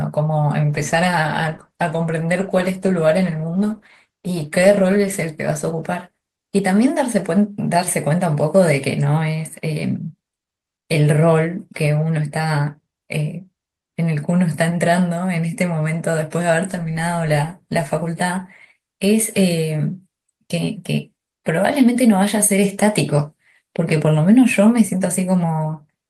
como empezar a, a- a comprender cuál es tu lugar en el mundo y qué rol es el que vas a ocupar. Y también darse, cuen- darse cuenta un poco de que no es eh, el rol que uno está, eh, en el que uno está entrando en este momento después de haber terminado la, la facultad, es eh, que, que probablemente no vaya a ser estático, porque por lo menos yo me siento así como...